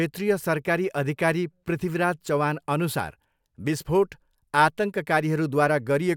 क्षेत्रीय सरकारी अधिकारी पृथ्वीराज चवानअनुसार, विस्फोट 'आतङ्ककारीहरूद्वारा गरिएको